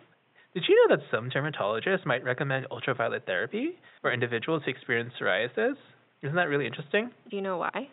did you know that some dermatologists might recommend ultraviolet therapy for individuals who experience psoriasis? Isn't that really interesting? Do you know why?